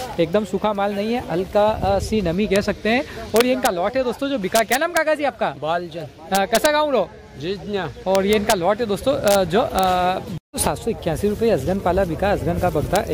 एकदम सूखा माल नहीं है हल्का सी नमी कह सकते हैं और ये इनका लॉट है दोस्तों जो बिका क्या नाम काका जी आपका बालजन कैसा गाँव लो जी और ये इनका लॉट है दोस्तों जो तो सात सौ इक्यासी रुपये असगन पाला बिका असगन का बगता